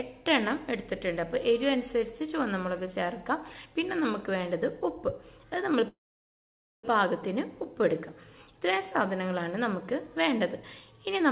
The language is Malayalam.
എട്ടെണ്ണം എടുത്തിട്ടുണ്ട് അപ്പോൾ എരിവ് അനുസരിച്ച് ചുവന്ന മുളക് ചേർക്കാം പിന്നെ നമുക്ക് വേണ്ടത് ഉപ്പ് അത് നമ്മൾ പാകത്തിന് ഉപ്പ് എടുക്കാം ഇത്രയും സാധനങ്ങളാണ് നമുക്ക് വേണ്ടത് ഇനി